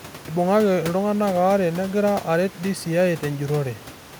Eibung'aki iltungana aare negira aret DCI ten jurore